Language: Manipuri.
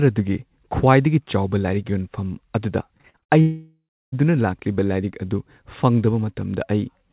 ꯑꯗꯨꯒꯤ ꯈ꯭ꯋꯥꯏꯗꯒꯤ ꯆꯥꯎꯕ ꯂꯥꯏꯔꯤꯛ ꯌꯣꯟꯐꯝ ꯑꯗꯨꯗ ꯊꯤꯗꯨꯅ ꯂꯥꯛꯂꯤꯕ ꯂꯥꯏꯔꯤꯛ ꯑꯗꯨ ꯐꯪꯗꯕ ꯃꯇꯝꯗ ꯑꯩ